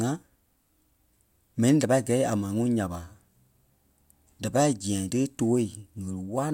mɛni da pâi gɛ̂i a maa ŋuŋ nya ɓa, da pâi ziyaŋ tí tôoi ɣèle-waa